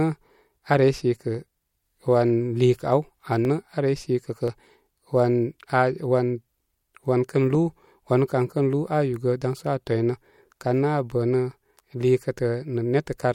á rey sikə wan lúkə aw anə áreysikə kə wan, á wan-wan kən lúú, wanu kan kən lúú á yugə dan sə á toynə kan nə á bənə liikətə nə netə kar